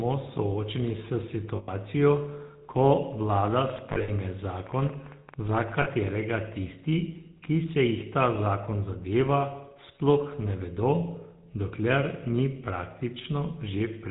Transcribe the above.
soočeni s situacijo, ko vlada sprejme zakon, za katerega tisti, ki se jih ta zakon zadeva, sploh ne vedo, dokler ni praktično že